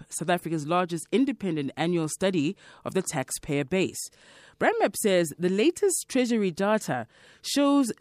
South Africa's largest independent annual study of the taxpayer base. BrandMapp says the latest Treasury data shows